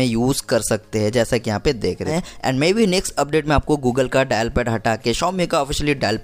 में यूज कर सकते हैं जैसा कि यहाँ पे देख रहे हैं and may be next update में आपको गूगल का डायल पैड हटा के शॉमी का ऑफिशियली डायल